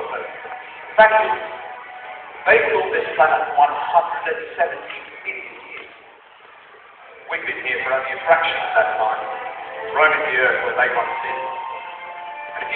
But the fact is, they called this planet years. We've been here for only a fraction of that time, roaming the earth where they once did. And if